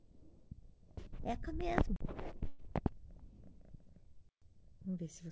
Eca é mesmo. Vamos ver se